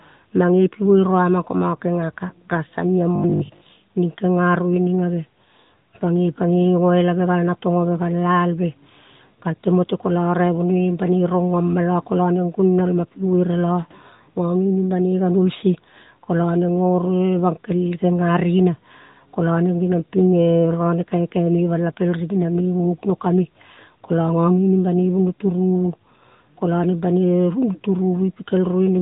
Mange pi buere ua mang ko mange go kenga kastam mone, ning genga rueneng ave, pagoi pagoi goelave gal natogo ve gal alve gal temo te kolo raivonoi rongo ma lo neng guong nol ma pi buere lo gogining banoi ganuol sie kolo neng go rueneng genga rigina, kolo neng geniong ping eh. Rone kaikai me bala pel rigina gogunuka me, kolo gogining banoi buno turuvu, kolo neng panoi eh rung iping kel rueneng